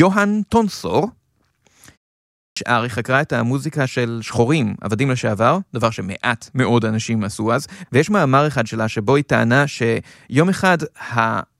יוהאן טונסור, השאר היא חקרה את המוזיקה של שחורים, עבדים לשעבר, דבר שמעט מאוד אנשים עשו אז, ויש מאמר אחד שלה שבו היא טענה שיום אחד